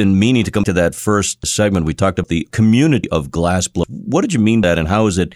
meaning to come to that first segment. We talked about the community of glassblowers. What did you mean that, and how has it